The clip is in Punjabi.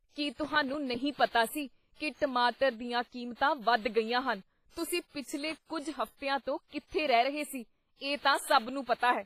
ਕੀ ਤੁਹਾਨੂੰ ਨਹੀਂ ਪਤਾ ਸੀ ਕੀ ਟਮਾਟਰ ਦੀਆਂ ਕੀਮਤਾਂ ਵੱਧ ਗਈਆਂ ਹਨ? ਤੁਸੀਂ ਪਿਛਲੇ ਕੁੱਝ ਹਫ਼ਤਿਆਂ ਤੋਂ ਕਿੱਥੇ ਰਹਿ ਰਹੇ ਸੀ, ਇਹ ਤਾਂ ਸਭ ਨੂੰ ਪਤਾ ਹੈ?